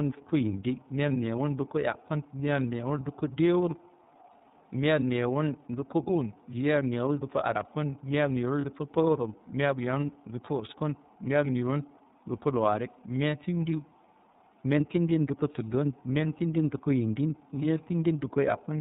n luko yindi n, mea- n mewu n luko yaku n, mea- n luko dewu n, mea- n mewu n luko dewu n, mea- n mewu n luko uwu- n, mea- n mewu n luko araku n, mea- n mewu n luko tulluri n, meea n mewu n lukko wuskun n, mea- n mewu n luko luwari n, mea- n findi n, mea- n findi n lukko tullo n, mea- n findi n luko yindi n, mea- n findi n luko yaku n,